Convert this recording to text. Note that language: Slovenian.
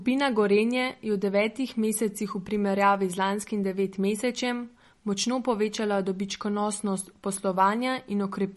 Skupina Gorenje je v devetih mesecih v primerjavi z lanskim devetmesečjem močno povečala dobičkonosnost poslovanja in okrepila